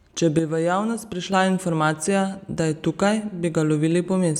Če bi v javnost prišla informacija, da je tukaj, bi ga lovili po